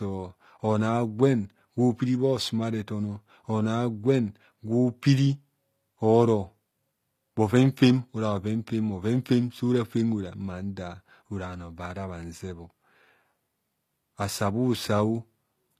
o'hiso onor agwen gwo piri bha osuma re tono onor a'gwen gwo piri oro bhovenfem ora bhoven fem. bhovenfem so ra fem ora mmanda ora bhanobara bhanzebho. bhasa bhusao